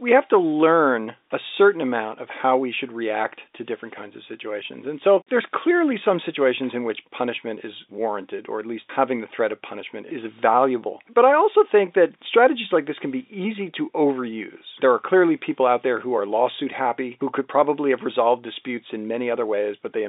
We have to learn a certain amount of how we should react to different kinds of situations. And so there's clearly some situations in which punishment is warranted, or at least having the threat of punishment is valuable. But I also think that strategies like this can be easy to overuse use. There are clearly people out there who are lawsuit happy, who could probably have resolved disputes in many other ways, but they